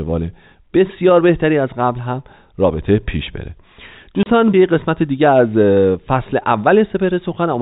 روال بسیار بهتری از قبل هم رابطه پیش بره دوستان به قسمت دیگه از فصل اول سپر سخن